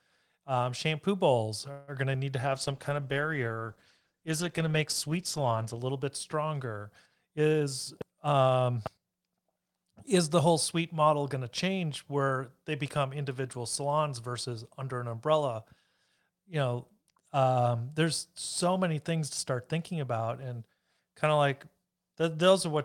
Um, shampoo bowls are going to need to have some kind of barrier. Is it going to make suite salons a little bit stronger? Is um, is the whole suite model going to change where they become individual salons versus under an umbrella? You know, um, there's so many things to start thinking about, and kind of like th- those are what's